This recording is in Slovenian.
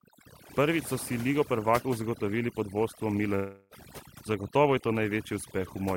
Prvič so si Ligo prvakov zagotovili pod vodstvom Milaniča: "Zagotovo je to največji uspeh v moji